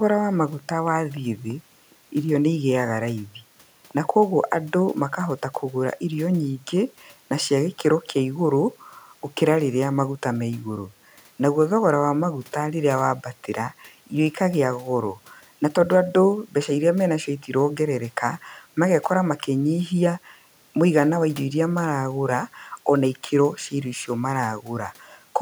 thogora wa maguta wathiĩ thĩ irio nĩ igĩaga raithi. Na koguo andũ makahota kũgũra irio nyingĩ na cia gĩkĩro kĩ igũrũ gũkĩra rĩrĩa maguta me igũrũ. Naguo thogora wa maguta rĩrĩa waambatĩra irio ikagĩa goro. Na tondũ andũ mbeca irĩa menacio itirongerereka, magekora makĩnyihia mũigana wa mbeca irio irĩa maragũra, ona ikĩro cia irio irĩa maragũra.